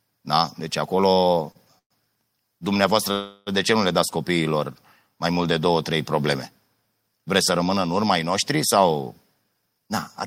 Da? Deci acolo, dumneavoastră, de ce nu le dați copiilor mai mult de două, trei probleme? Vreți să rămână în urma ai noștri sau... Da,